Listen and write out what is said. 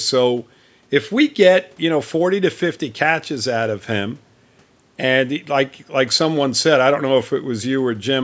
So if we get, you know, 40 to 50 catches out of him, and he, like like someone said, I don't know if it was you or Jim,